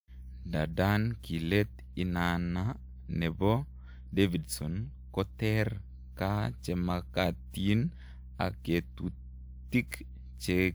Ndadan kilet inana nepo Davidson ko ter ka chemakatin ak ketuytik